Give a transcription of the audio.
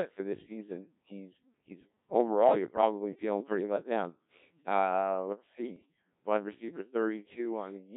for this season, he's he's overall you're probably feeling pretty let down. Uh, let's see, wide receiver 32 on the